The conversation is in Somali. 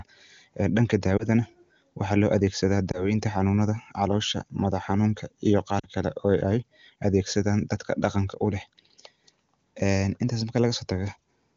danga dawatha waxa lovathegsadah daweynta xanunatha, caloshÃ wadnaha madaxa xanunka iyo qaarkali Aya athegsadan dadka daqangaka uleh. Intaasi marki lagasotagoh,